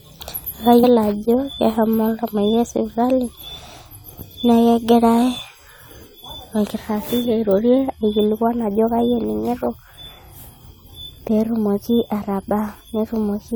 Ekayiolo ajo keshomo oltamoyiai sipitali nee ekegiray orkirrari airorie aikilikuan ajo kaji ening'ito peetumoki atabaa netumoki